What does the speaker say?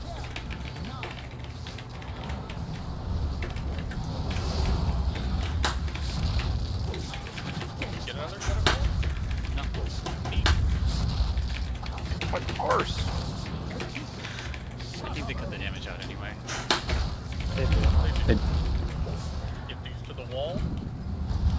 My horse! I think they cut the damage out anyway. They, they, they, they, they, they, they, they, they, they,